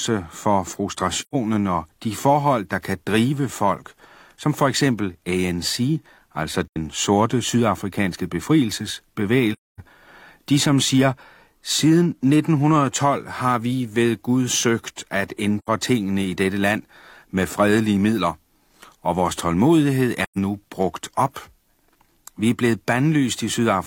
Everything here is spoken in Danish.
for frustrationen og de forhold, der kan drive folk, som for eksempel ANC, altså den sorte sydafrikanske befrielsesbevægelse, de som siger, siden 1912 har vi ved Gud søgt at ændre tingene i dette land med fredelige midler, og vores tålmodighed er nu brugt op. Vi er blevet bandlyst i Sydafrika,